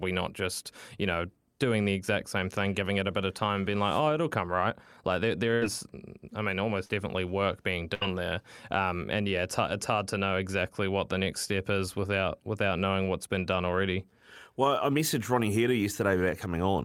not just, you know, doing the exact same thing, giving it a bit of time, being like, oh, it'll come right. Like there, there is, I mean, almost definitely work being done there. Um, and yeah, it's, it's hard to know exactly what the next step is without without knowing what's been done already. Well, I messaged Ronnie Hira yesterday about coming on,